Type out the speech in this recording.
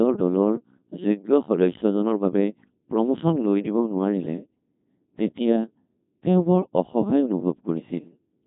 নিজৰ দলৰ যোগ্য সদস্যজনৰ বাবে প্ৰমোচন লৈ দিব নোৱাৰিলে তেতিয়া তেওঁ বৰ অসহায় অনুভৱ কৰিছিল।